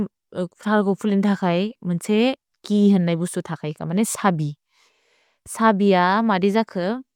फल को खुलिनेअ थकै, म्त्से किहने बुस्तु थकैक, मने सबि। सबिआ मदे जक,